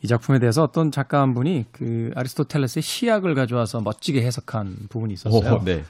이 작품에 대해서 어떤 작가 한 분이 그 아리스토텔레스의 시약을 가져와서 멋지게 해석한 부분이 있었어요. 오, 네.